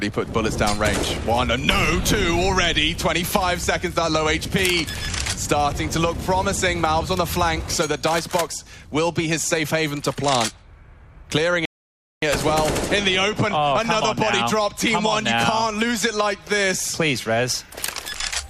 put bullets down range. One and no, two already. 25 seconds, that low HP. Starting to look promising. Malves on the flank, so the dice box will be his safe haven to plant. Clearing it as well. In the open, oh, another body now. drop. Team come one, on you can't lose it like this. Please, Rez.